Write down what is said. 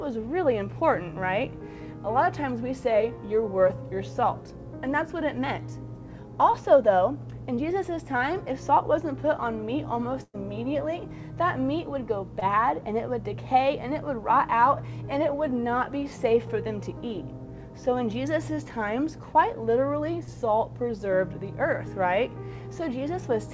was really important, right? A lot of times we say you're worth your salt, and that's what it meant. Also, though, in Jesus' time, if salt wasn't put on meat almost immediately, that meat would go bad and it would decay and it would rot out and it would not be safe for them to eat. So in Jesus' times, quite literally, salt preserved the earth, right? So Jesus was